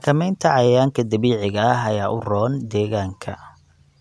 Xakamaynta cayayaanka dabiiciga ah ayaa u roon deegaanka.